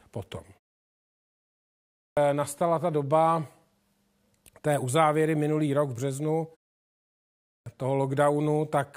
potom eh, nastala ta doba té uzávěry minulý rok v březnu, toho lockdownu, tak